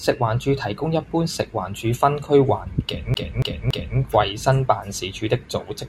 食環署提供一般食環署分區環境衞生辦事處的組織